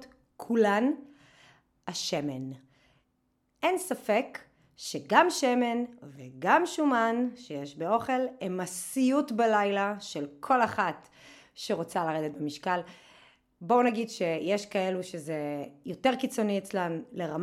כולן, השמן. אין ספק שגם שמן וגם שומן שיש באוכל הם הסיוט בלילה של כל אחת שרוצה לרדת במשקל. בואו נגיד שיש כאלו שזה יותר קיצוני אצלן לרמה